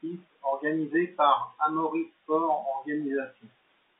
cyclistes organisées par Amaury Sport Organisation.